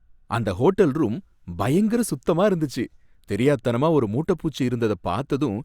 அந்த hotel room பயங்கர சுத்தமா இருந்துச்சி, தெரியாத்தனமா ஒரு மூட்டை பூச்சி இருந்தத பாத்ததும்